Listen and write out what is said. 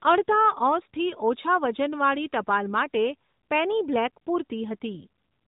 અડધા ઔસથી ઓછા વજનવાળી ટપાલ માટે પેની બ્લેક પૂરતી હતી.